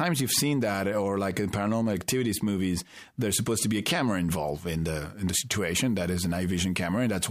times you've seen that, or like in paranormal activities movies, there's supposed to be a camera involved in the in the situation. That is an night vision camera, and that's